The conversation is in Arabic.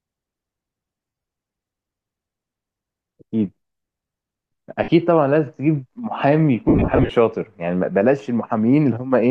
اكيد اكيد طبعا لازم تجيب محامي يكون محامي شاطر يعني ما- بلاش المحاميين اللي هم ايه